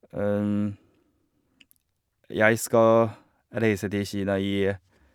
Jeg skal reise til Kina i